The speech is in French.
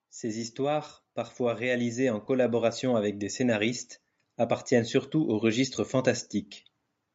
Ses histoires, parfois réalisées en collaboration avec des scénaristes, appartiennent surtout au registre fantastique.